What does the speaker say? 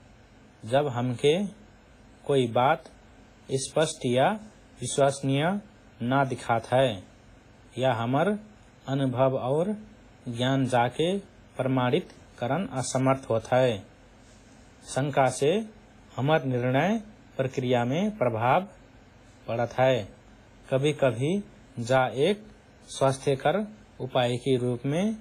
जब हमके कोइ बात स्पष्ट या विश्वसनीय ना दिखात हए या हमर अनुभव और ज्ञान जाके प्रमाणित करन असमर्थ होत हए । शङ्कासे हमर निर्णय प्रक्रियामे प्रभाव पडत हए । कभिकभि जा एक स्वास्थ्यकर उपायकि रुपमे